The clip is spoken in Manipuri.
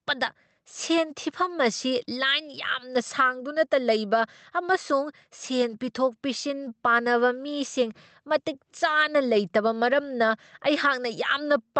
ꯆꯨꯞꯄꯗ ꯁꯦꯟ ꯊꯤꯐꯝ ꯑꯁꯤ ꯂꯥꯏꯟ ꯌꯥꯝꯅ ꯁꯥꯡꯗꯨꯅꯇ ꯂꯩꯕ ꯑꯃꯁꯨꯡ ꯁꯦꯟ ꯄꯤꯊꯣꯛ ꯄꯤꯁꯤꯟ ꯄꯥꯅꯕ ꯃꯤꯁꯤꯡ ꯃꯇꯤꯛ ꯆꯥꯅ ꯂꯩꯇꯕ ꯃꯔꯝꯅ ꯑꯩꯍꯥꯛꯅ ꯌꯥꯝꯅ